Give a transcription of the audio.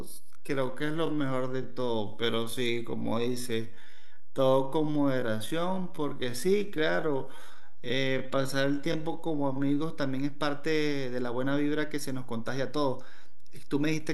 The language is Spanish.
creo que es lo mejor de todo. Pero sí, como dices, todo con moderación, porque sí, claro, eh, pasar el tiempo como amigos también es parte de la buena vibra que se nos contagia a todos. Tú me dijiste